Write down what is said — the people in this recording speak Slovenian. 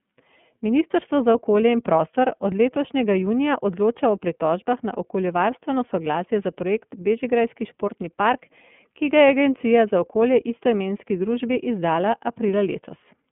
Ministrstvo za okolje in prostor od letošnjega junija odloča o pritožbah na okoljevarstveno soglasje za projekt Bežigrajski športni park, ki ga je agencija za okolje istoimenski družbi izdala aprila letos.